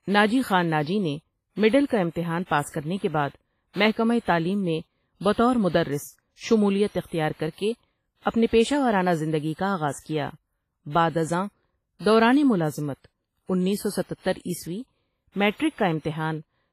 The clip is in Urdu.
ناجی خان ناجی نے مڈل کا امتحان پاس کرنے کے بعد محکمہ تعلیم میں بطور مدرس شمولیت احتیار کرکے اپنے پیشہ وارنہ ذندگی کا اغاز کیا بعدازان دوران ملازمت انیس سو ستتر عیسوی میٹرک کا امتحان